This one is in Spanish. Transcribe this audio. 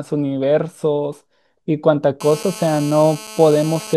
universos y cuanta cosa, o sea, no podemos